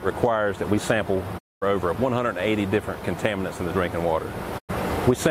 requires that we sample over 180 different contaminants in the drinking water we